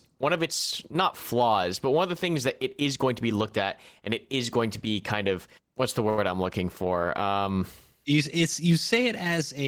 One of its not flaws, but one of the things that it is going to be looked at, and it is going to be kind of what's the word I'm looking for? Um, you, it's you say it as